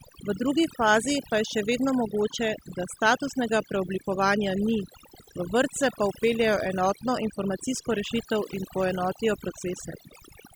V drugi fazi pa je še vedno mogoče, da statusnega preoblikovanja ni, v vrtce pa vpeljejo enotno informacijsko rešitev in poenotijo procese.